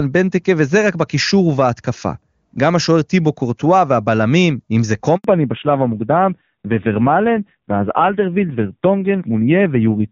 בנטקה, וזה רק בקישור ובהתקפה. גם השוער טיבו קורטואה והבלמים, אם זה קומפני בשלב המוקדם, וורמלן, ואז אלדרווילד, ורטונגן, מונייה ויורי